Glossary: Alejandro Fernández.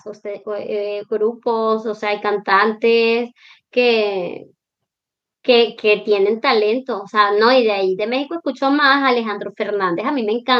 usted- o, eh, grupos, o sea, hay cantantes que, que, que tienen talento, o sea, no, y de ahí de México escucho más a Alejandro Fernández, a mí me encanta.